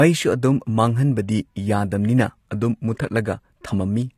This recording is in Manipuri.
ꯃꯩꯁꯨ ꯑꯗꯨꯝ ꯃꯥꯡꯍꯟꯕꯗꯤ ꯌꯥꯗꯝꯅꯤꯅ ꯑꯗꯨꯝ ꯃꯨꯊꯠꯂꯒ ꯊꯝꯃꯝꯃꯤ꯫